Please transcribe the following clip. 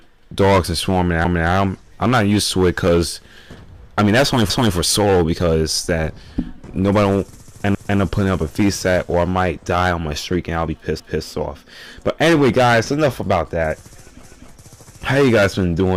dogs, and swarm. I'm, I'm not used to it because, I mean, that's only for solo because that nobody end up putting up a VSAT or I might die on my streak and I'll be pissed off. But anyway guys, enough about that. How you guys been doing?